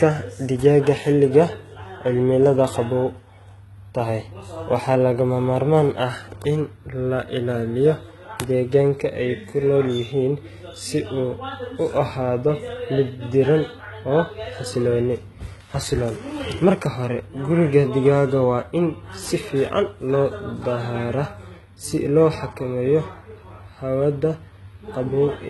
digaaga xilliga cimiladu qabow tahay, waxaa lagama maarmaan ah in la ilaaliyo deegaanka ay ku nool yihiin si uu u ahaado mid diirran oo xasiloon. Marka hore, guriga digaaga waa in si fiican loo dahaaraa si loo xakameeyo hawada qabow